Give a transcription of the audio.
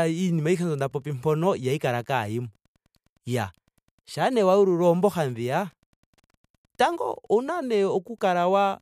iinima ayihe mbyo nda popi mpono ihayi kala kaayimo. Iyaa shampa nee wa yululula oomboha dhiya. tango owuna nee oku kala wa-